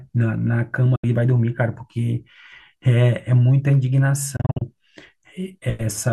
na, na cama ali, vai dormir, cara, porque é, é muita indignação é, essa,